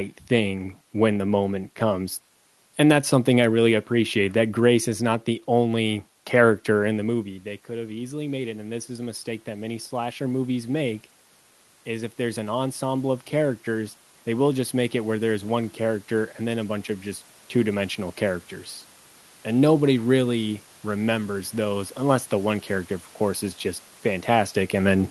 thing when the moment comes. And that's something I really appreciate that Grace is not the only character in the movie. They could have easily made it and this is a mistake that many slasher movies make is if there's an ensemble of characters, they will just make it where there's one character and then a bunch of just two-dimensional characters. And nobody really remembers those unless the one character, of course, is just fantastic and then